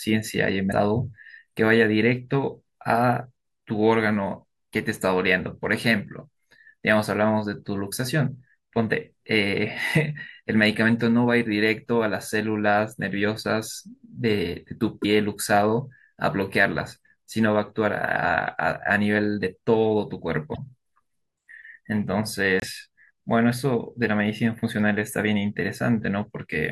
ciencia haya inventado que vaya directo a tu órgano que te está doliendo. Por ejemplo, digamos, hablamos de tu luxación. Ponte, eh, el medicamento no va a ir directo a las células nerviosas de, de tu pie luxado a bloquearlas, sino va a actuar a, a a nivel de todo tu cuerpo. Entonces, bueno, eso de la medicina funcional está bien interesante, ¿no? Porque,